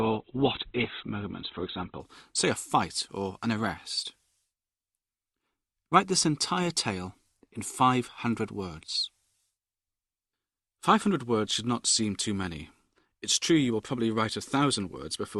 your what if moment, for example, say a fight or an arrest. Write this entire tale in 500 words. 500 words should not seem too many. It's true you will probably write a thousand words before